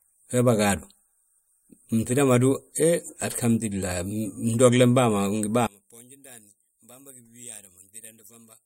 we bâgaadu. Binŧida ma du, he halihamudulay, gdoongle bàa ma ngi bâa ma, boonji ndaani baamba gi bibiyaada ma, nŧidande famba,